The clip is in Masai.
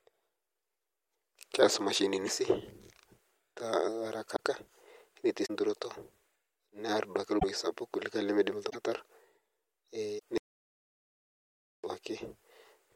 keas mashinini lkazi ta haraka haraka neitesioyoo nturoto near abaki lborpoi torno likai duake lemeidim ltungani atara e duake